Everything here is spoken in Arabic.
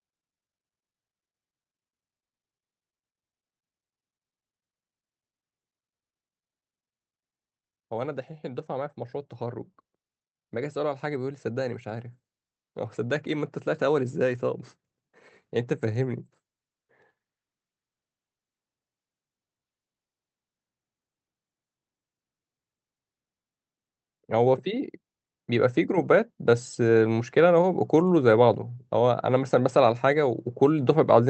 هو انا دحيح الدفعه معايا في مشروع التخرج ما اجي اساله على حاجه بيقول لي صدقني مش عارف هو صدقك ايه ما انت طلعت اول ازاي طب يعني انت فهمني هو في بيبقى في جروبات بس المشكله ان هو بيبقى كله زي بعضه هو انا مثلا بسال على حاجه وكل الدفعه بيبقى عاوزين